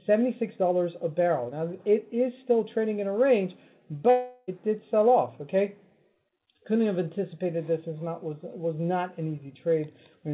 $76 a barrel. Now it is still trading in a range, but it did sell off, okay? Couldn't have anticipated this is not was was not an easy trade when